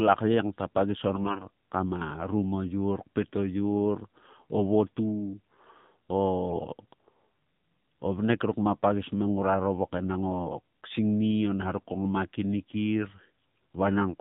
lakyei ngta pagis ormor. kama rum o yor. kept o yor. o votu o ovnek ruk ngma pagis mang ngruaro vok enang o singni o nharok ko ngma kinikir va nangko